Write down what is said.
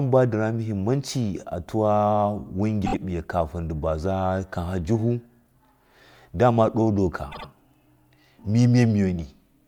hamba ra muhimmaci a tu waw un gyaɓiya ka findi vaza kanha jɨfu dama do doka mi mamani